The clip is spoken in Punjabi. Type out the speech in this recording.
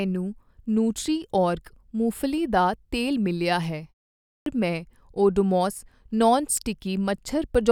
ਮੈਨੂੰ ਨੁਟਰੀ ਓਰਗ ਮੂੰਗਫ਼ਲੀ ਦਾ ਤੇਲ ਮਿਲਿਆ ਹੈ ਮੈਂ ਓਡੋਮੋਸ ਨੌਨ ਸਟਿੱਕੀ ਮੱਛਰ